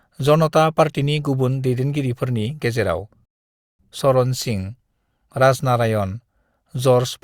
"जनता पार्टीनि गुबुन दैदेनगिरिफोरनि गेजेराव चरण सिंह, राजनारायण, जर्ज